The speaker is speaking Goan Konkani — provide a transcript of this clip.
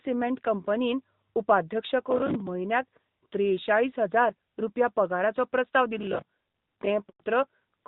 सिमँट कंपनीन उपाध्यक्ष करून म्हयन्याक त्रेचाळीस हजार रुपया पगाराचो प्रस्ताव दिल्लो तें पत्र